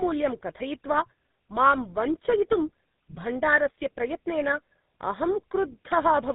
मूल्यं कथयित्वा मां वञ्चयितुं भण्डारस्य प्रयत्नेन अहं क्रुद्धः अभवम्।